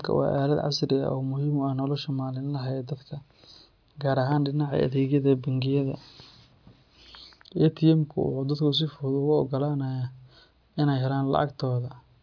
ka waa aalad casri ah oo muhiim ah nolosha maalinlaha ah ee dadka Gaar ahaan dhinaca adeegyada bangiyadaATM ku oo dadku si fudud u oggolaanaya inay helaan lacagtooda